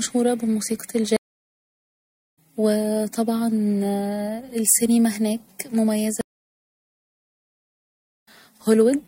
مشهورة بموسيقة الچاز و طبعا السينما هناك مميزة هولويد